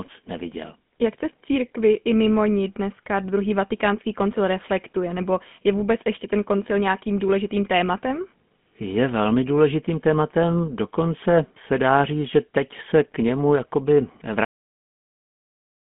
moc neviděl. Jak se v církvi i mimo ní dneska druhý vatikánský koncil reflektuje, nebo je vůbec ještě ten koncil nějakým důležitým tématem? Je velmi důležitým tématem, dokonce se dá říct, že teď se k němu jakoby